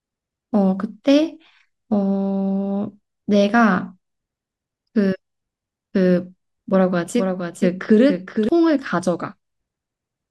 어, 그때, 어, 내가 그, 그, 뭐라고 하지? 그 그릇 통을 가져가.